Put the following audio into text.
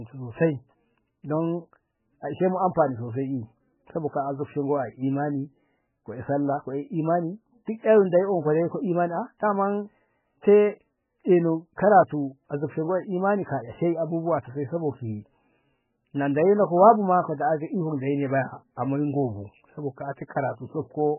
to sosai don a isen m anfani sosai kabu ka'a zobshe ngoi imani ko'e salla ko'e imani duk dei onko anko imani a daman te eno karatu zobshe moi imani ka'e sai abubu wa saboki na ndai na ko wabu ma ko na daze eko dai dai baya amo ngo bu ko bo katu karatu ko